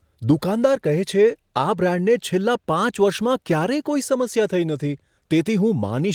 દુકાનદાર કહે છે, આ બ્રાન્ડને છેલ્લા પાંચ વર્ષમાં ક્યારેય કોઈ સમસ્યા થઈ નથી, તેથી હું માની